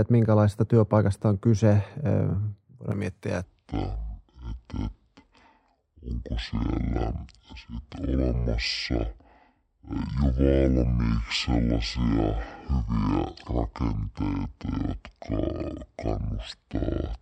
että minkälaista työpaikasta on kyse. Voidaan miettiä, että, että, että onko siellä sit olemassa jo valmiiksi sellaisia hyviä rakenteita, jotka kannustaa